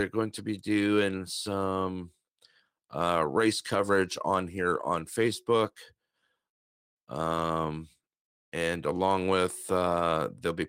they're going to be doing some uh, race coverage on here on Facebook. Um, and along with, uh, they'll be